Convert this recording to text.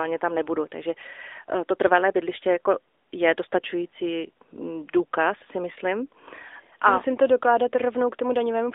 reálně tam nebudu. Takže e, to trvalé bydliště jako je dostačující mm, důkaz, si myslím. Uh, a musím to dokládat rovnou k tomu daňovému